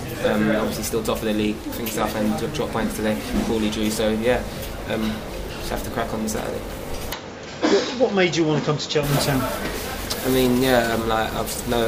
Um, obviously, still top of the league. I think Southend dropped drop points today. Port Vale drew. So yeah, um, just have to crack on Saturday. What made you want to come to Cheltenham Town? I mean, yeah, um, like I've know